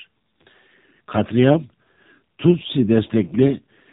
Katliam, Tutsi destekli